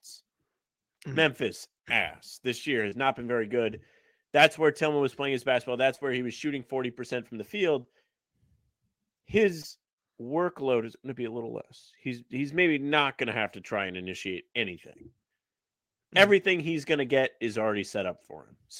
Mm-hmm. Memphis ass this year has not been very good. That's where Tillman was playing his basketball. That's where he was shooting 40% from the field. His workload is going to be a little less. He's he's maybe not going to have to try and initiate anything. Mm-hmm. Everything he's going to get is already set up for him.